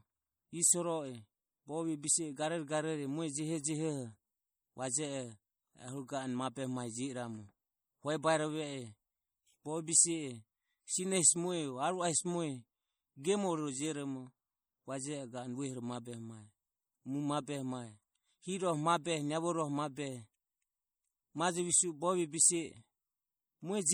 ie soroe bovie bise e garoro garore o mue jehojeho va je oho ehuro ga anue mabehe mae jio i ramu haue bairove e bovie bise e sino hesi mue o aru ahe hesi mue gemore jioromo va je oho ga anue mabehe mae mu mabehe mae hi rohe mabehe niavo rohe mabehe mae majo visue e bovie bise e mue